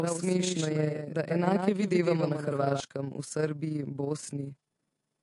Prav smešno je, da enake videvamo na Hrvaškem, v Srbiji, Bosni.